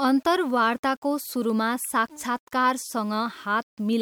अन्तर्वार्ताको सुरुमा, साक्षात्कारकर्तासँग हात